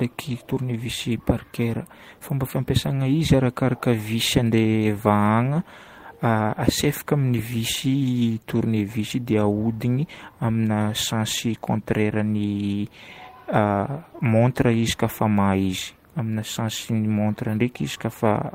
ndraiky tournevis parker. Fomba fampiasana izy, arakaraka visy andeha vahagna. Asefoka amin'ny visy tournevis io dia ahodigna amin'ny sens contrairen'ny montre izy kafa hamaha izy. Amina sensn'ny montre ndraiky izy kafa